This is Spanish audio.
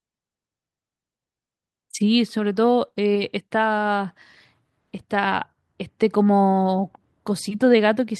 Sí, sobre todo eh, Está este como cosito de gato que